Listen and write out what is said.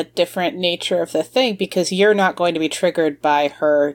different nature of the thing because you're not going to be triggered by her